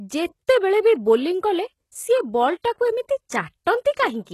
ଯେତେବେଳେ ବି ବୋଲିଂ କଲେ, ସିଏ ବଲ୍‌ଟାକୁ ଏମିତି ଚାଟନ୍ତି କାହିଁକି